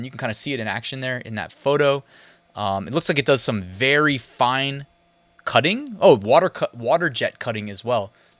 you can kind of see it in action there in that photo. Um, it looks like it does some very fine cutting. Oh, water cu- water jet cutting as well.